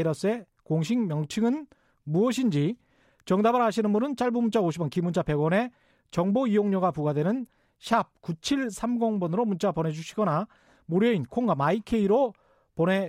바이러스의 공식 명칭은 무엇인지 정답을 아시는 분은 짧은 문자 50원, 긴 문자 100원에 정보 이용료가 부과되는 샵 9730번으로 문자 보내주시거나 무료인 콩과 마이케이로